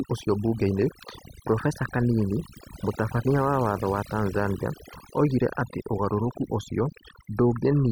ũcio mbungeinĩ, Profesa Kanini, Mũtabania wa Watho wa Tanzania, oigire atĩ ũgarũrũku ũcio ndũngĩniina